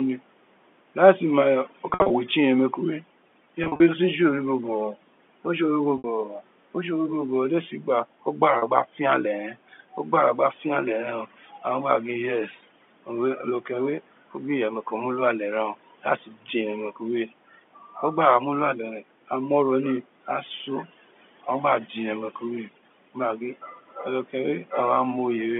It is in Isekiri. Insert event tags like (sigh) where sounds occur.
o ka wo etin iyeuen ko we, di iyemeriko si ju origho bọ gho dwsi gba o gba ra gba fianle ren, o gha ra gba fianle, ren o, a ghan gba gin yes onokeren we ọ gba iyemeriko mu lu ale ren o di a si din iyeneisko we biri o gba ra mu luale re a mu ogho ni a so agba din iyemenko we gba gon (noise) onokeren we awa mu oye we